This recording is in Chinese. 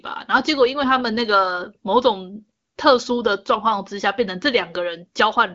吧。然后结果因为他们那个某种。特殊的状况之下，变成这两个人交换